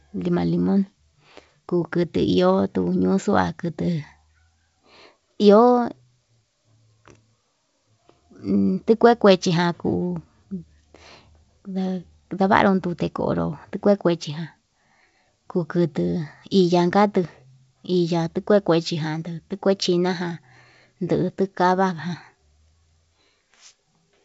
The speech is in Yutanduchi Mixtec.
limon ku kutu iho tuu ñuxua kutuu, iho tuu kue kuechijan kuu ndavarun tute konró kue kuechi kukutu iya'a yanka tuu iyan kue kuechijan tuu tukue china jan yuu tukava.